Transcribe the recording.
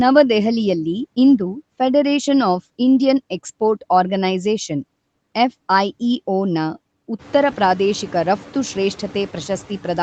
ನವದೆಹಲಿಯಲ್ಲಿ ಇಂದು Federation of Indian Export Organisation F IEO ನ ಉತ್ತರ ಪ್ರಾದೇಶಿಕ ರಫ್ತು ಶ್ರೇಷ್ಠತೆ ಪ್ರಶಸ್ತಿ ಪ್ರದಾನ